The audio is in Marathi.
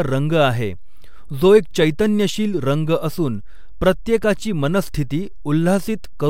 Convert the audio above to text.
रंग आहे, जो एक चैतन्यशील रंग असून प्रत्येकाची मनःस्थिती उल्हासित करू